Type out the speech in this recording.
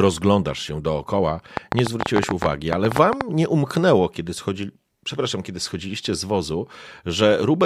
rozglądasz się dookoła, nie zwróciłeś uwagi, ale wam nie umknęło, kiedy schodzi, przepraszam, kiedy schodziliście z wozu, że Ruben,